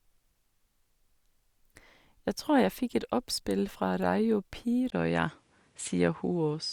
- Jeg tror jeg fikk et oppspill fra Raio Piiroja, sier Hoås.